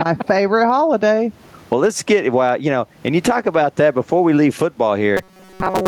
my favorite holiday. Well, let's get well, you know, and you talk about that before we leave football here. Halloween